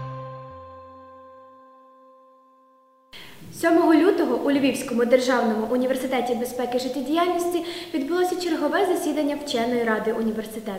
7 лютого у Львівському державному університеті безпеки життєдіяльності відбулося чергове засідання вченої ради університету.